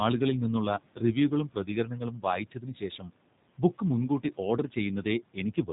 ആളുകളിൽ നിന്നുള്ള റിവ്യൂകളും പ്രതികരണങ്ങളും വായിച്ചതിന് ശേഷം ബുക്ക് മുൻകൂട്ടി ഓഡർ ചെയ്യുന്നതേ എനിക്ക്